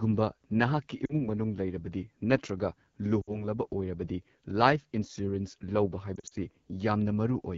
ꯀꯔꯤꯒꯨꯝꯕ ꯅꯍꯥꯛꯀꯤ ꯏꯃꯨꯡ ꯃꯅꯨꯡ ꯂꯩꯔꯕꯗꯤ ꯅꯠꯇ꯭ꯔꯒ ꯂꯨꯍꯣꯡꯂꯕ ꯑꯣꯏꯔꯕꯗꯤ ꯂꯥꯏꯐ ꯏꯟꯁꯨꯔꯦꯟꯁ ꯂꯧꯕ ꯍꯥꯏꯕꯁꯤ ꯌꯥꯝꯅ ꯃꯔꯨꯑꯣꯏ꯫